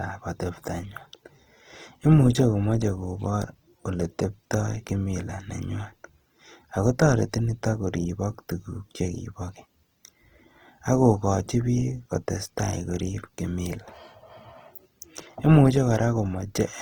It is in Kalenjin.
atebtanywan, imuche komoche kobor eletebto kimila nenywan, ak kotoreti niton koribok tukuk chekibo keny, akokochi biik ak kokochi biik kotesta koriib kimila, imuche kora komoche